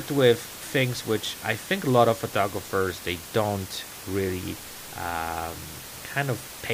with things which i think a lot of photographers they don't really um, kind of pay